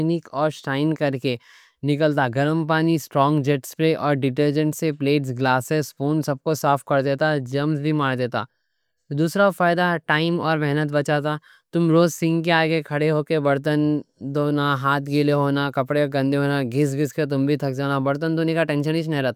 اور شائن کر کے۔ نکلتا گرم پانی، سٹرونگ جیٹ سپرے اور ڈیٹرجنٹ سے پلیٹس، گلاس، سپون سب کو صاف کر دیتا، جرمز بھی مار دیتا۔ دوسرا فائدہ ٹائم اور محنت بچاتا۔ تم روز سنک کے آگے کھڑے ہو کے برتن دھونا۔ ہاتھ گیلے ہونا، کپڑے گندے ہونا، گھس گھس کے تم بھی تھک جانا، برتن دھونے کا ٹینشن نہیں رہتا۔